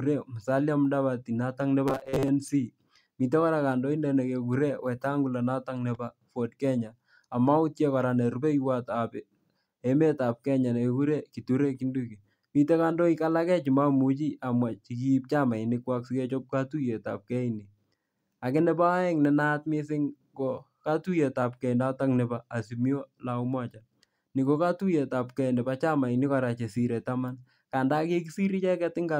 Musalia Mudavadi notok nebo ANC mitei kora kandoindet nekekure Wetangula notok nebo FORD Kenya amautye kora ne rupeiwotab emetab Kenya nekikure Githure Kindiki mitei kandoik alake chimamuchi amwa che kiib chamainikwak sikechop katuyetab kei ake nebo oeng' nenayat mising' ko katuyetab kei notok nebo Azimio la umoja ni ko katuyetab kei nebo chamainik kora chesirei taman kanda kikisir icheget eng'